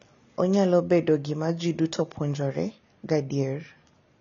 Onyalo bedo gima ji duto puonjore gadier.